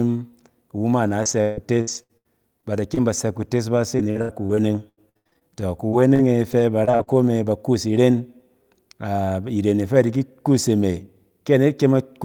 iwu ma ana se kutes. Bada kyem ba sɛ kutes ba se anet ra kuweneng. tↄ kuweneng e fɛ ba ra iko me ba kus irẻn. A iren e fɛ ba di ki kus e me, kɛ anet kyema